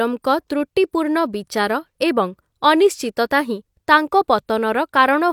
ଆଲମଙ୍କ ତ୍ରୁଟିପୂର୍ଣ୍ଣ ବିଚାର ଏବଂ ଅନିଶ୍ଚିତତା ହିଁ ତାଙ୍କ ପତନର କାରଣ